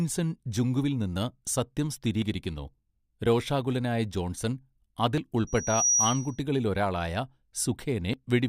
ജുങ്കുവിൽ നിന്ന് സത്യം സ്ഥിരീകരിക്കുന്നു, രോഷാകുലനായ ജോൺസൺ അതിൽ ഉൾപ്പെട്ട ആൺകുട്ടികളിലൊരാളായ സുഖേനെ